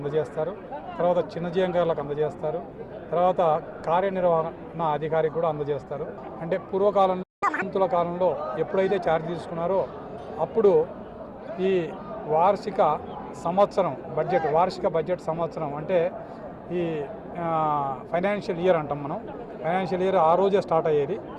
అందజేస్తారు తర్వాత చిన్న జియంగారులకు అందజేస్తారు తర్వాత కార్యనిర్వహణ అధికారికి కూడా అందజేస్తారు అంటే పూర్వకాలంలో మహంతుల కాలంలో ఎప్పుడైతే చార్జ్ తీసుకున్నారో అప్పుడు ఈ వార్షిక సంవత్సరం బడ్జెట్ వార్షిక బడ్జెట్ సంవత్సరం అంటే ఈ ఫైనాన్షియల్ ఇయర్ అంటాం మనం ఫైనాన్షియల్ ఇయర్ ఆ రోజే స్టార్ట్ అయ్యేది